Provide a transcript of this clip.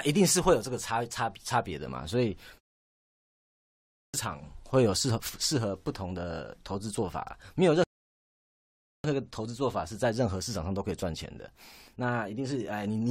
一定是会有这个差差差别的嘛。所以不场会有适合适合不同的投资做法，没有任何一个投资做法是在任何市场上都可以赚钱的。那一定是，哎，你